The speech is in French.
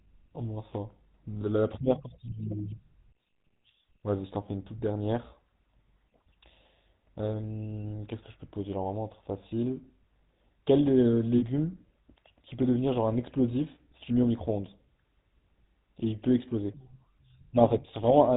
Au moins ça. La, la première partie du... Vas-y, je t'en fais une toute dernière. Euh, qu'est-ce que je peux te poser? Genre vraiment un truc facile. Quel euh, légume qui peut devenir genre un explosif si tu le mets au micro-ondes? Et il peut exploser. Non, en fait, c'est vraiment un,